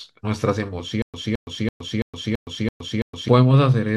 nuestras emociones podemos hacer